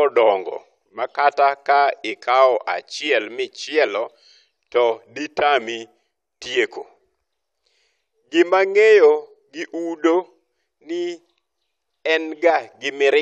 ma kata ikawo achiel michielo to ditami tieko. Gima ang'eyo gi udo ni en ga mirima